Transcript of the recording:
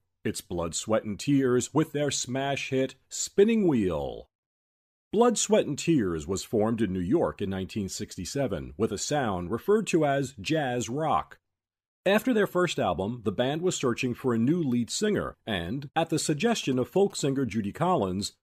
It's Blood, Sweat, and Tears with their smash hit, Spinning Wheel. Blood, Sweat, and Tears was formed in New York in 1967 with a sound referred to as jazz rock. After their first album, the band was searching for a new lead singer, and, at the suggestion of folk singer Judy Collins,